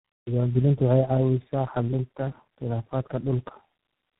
Diiwaangelintu waxay caawisaa xallinta khilaafaadka dhulka.